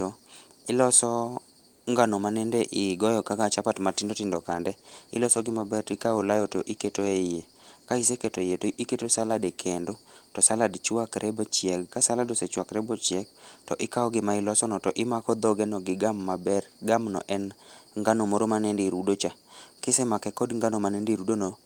iloso ngano ma nende igoyo kaka chapat matindotindo kande, ilosogi maber to ikao olayo to iketo e iye, ka iseketo e iye to ikao salad e kendo to salad chwakre ba chieg, ka salad osechwakre ba ochiek to ikao gima ilosono to imako dhogeno gi gam maber, gamno en ngano moro manende irudocha, kisemake gi ngano ma nende irudono